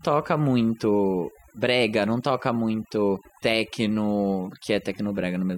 toca muito brega, não toca muito tecno, que é tecno brega no,